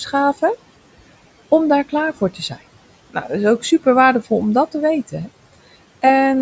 schaven om daar klaar voor te zijn. Nou, dat is ook super waardevol om dat te weten. En